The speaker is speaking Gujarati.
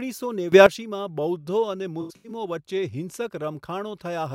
ઓગણીસસો નેવ્યાશીમાં બૌદ્ધો અને મુસ્લિમો વચ્ચે હિંસક રમખાણો થયા